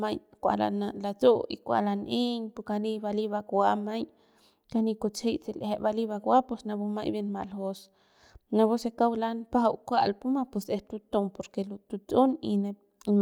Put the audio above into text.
maiñ kua latsu'u y kua lan'eiñ y pu kani vali bakua maiñ kani kutsejei se l'eje vali bukua pus napu maiñ bien maljus napu se kauk lapajau kual puma es tutu porque tutsu'n y